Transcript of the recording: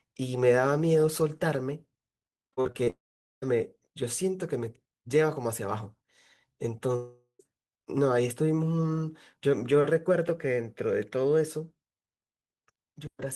Y me daba miedo soltarme porque me, yo siento que me lleva como hacia abajo. Entonces, no, ahí estuvimos un- Yo, yo recuerdo que dentro de todo eso